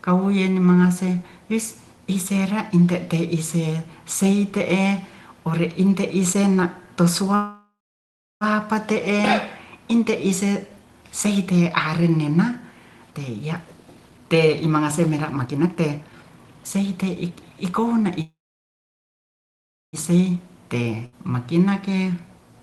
kawuyeni mangaseh wish hisera inte'te ite sei te'e ore'inte isena'tosuapa te'e inte ise seite arennena tei ya'te imangase mera'makinna'te seitei'kona'ise te makinnake